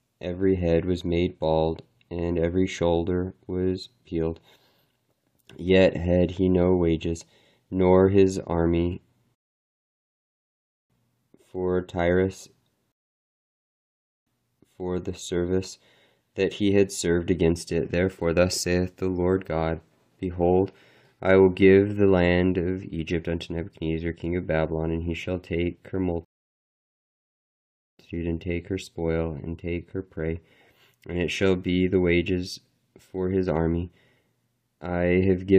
Every head was made bald, and every shoulder was peeled. Yet had he no wages, nor his army for Tyrus for the service that he had served against it. Therefore, thus saith the Lord God Behold, I will give the land of Egypt unto Nebuchadnezzar, king of Babylon, and he shall take her multitude, and take her spoil, and take her prey, and it shall be the wages for his army I have